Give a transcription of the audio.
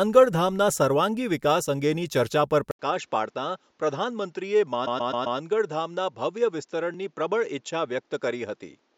માનગઢધામના સર્વાંગી વિકાસ અંગેની ચર્ચા પર પ્રકાશ પાડતાં પ્રધાનમંત્રીએ માનગઢધામના ભવ્ય વિસ્તરણની પ્રબળ ઇચ્છા વ્યક્ત કરી હતી.